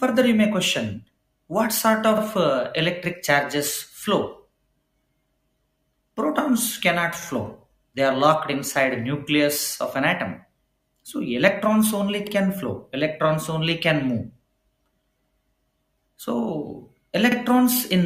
Further you may question what sort of uh, electric charges flow? Protons cannot flow. They are locked inside nucleus of an atom. So electrons only can flow. Electrons only can move. So electrons in